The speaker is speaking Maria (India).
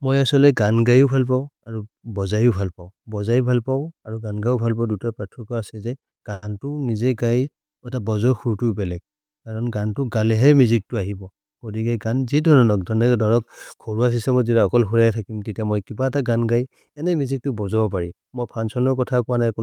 मोइ अस्वले गान् गायु फल्पओ अरु बजयु फल्पओ, बजयु फल्पओ। अरु गान् गाउ फल्पओ दुत प्रथो क असे जे गान्तु निजे गाइ ओत बजौ खुतु उपेलेक्। करन् गान्तु गाले है मिजिक् तु आहिपो। ओदिगे गान् जे धोन नक्धोन नेक दरक् खोरु आसिस मोजिर अकल् होदय थ किम्ति त मोइ किपात गान् गाइ हेने मिजिक् तु बजौ अपरि। मोइ फन्छल् नओ कोथ कुअ नाये, कोनो